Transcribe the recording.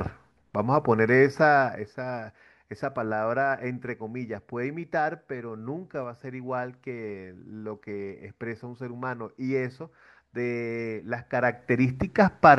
vamos a poner esa, esa, esa palabra entre comillas, puede imitar, pero nunca va a ser igual que lo que expresa un ser humano, y eso de las características